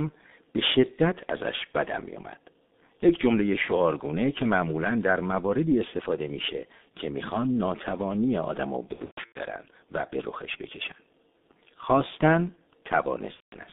به شدت ازش بدم میومد یک جمله شعارگونه که معمولا در مواردی استفاده میشه که میخوان ناتوانی آدم رو بروش بیارن و به رخش بکشن خواستن توانستن